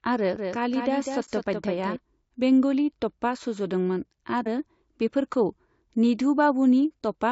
आरो कालिदास चट्ट'पाध्याया बेंगली टप्पा सुजुदोंमोन आरो बेफोरखौ निधु बाबूनि टप्पा